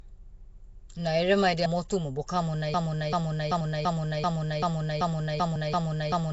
ina erema edia motu mo bokamonaia edia